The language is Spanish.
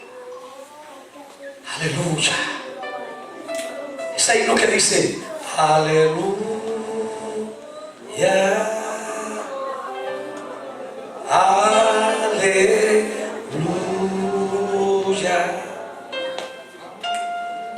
Aleluya. Es ahí lo que dice, aleluya. Aleluya.